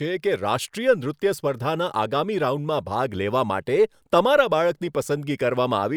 છે કે રાષ્ટ્રીય નૃત્ય સ્પર્ધાના આગામી રાઉન્ડમાં ભાગ લેવા માટે તમારા બાળકની પસંદગી કરવામાં આવી